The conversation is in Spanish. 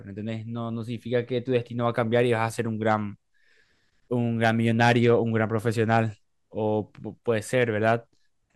¿entendés? No, no significa que tu destino va a cambiar y vas a ser un gran un gran millonario, un gran profesional, o pu- puede ser, ¿verdad?